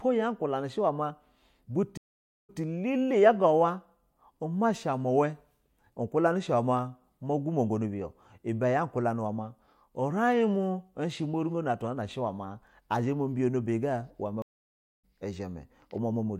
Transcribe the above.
butu bu lele yaga masha ni iwe ikulashi iwa ma mo gumogonu buye ibe ya kula ɛwe ma rain mo zha zheme umwamwa zha zheme umwamwa u